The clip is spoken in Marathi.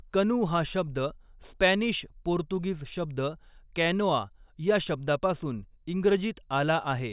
कनू हा शब्द स्पॅनिश पोर्तुगीज शब्द कॅनोआ या शब्दापासून इंग्रजीत आला आहे.